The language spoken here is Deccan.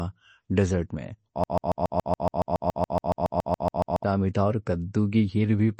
ڈیزرٹ میں۔ کا میٹھا اور کدو کی کھیر بھی